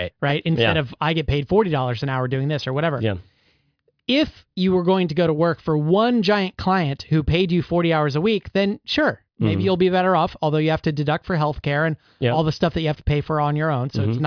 right? Instead yeah. of I get paid $40 an hour doing this or whatever. Yeah if you were going to go to work for one giant client who paid you 40 hours a week, then sure, maybe mm-hmm. you'll be better off, although you have to deduct for healthcare and yep. all the stuff that you have to pay for on your own. So mm-hmm. it's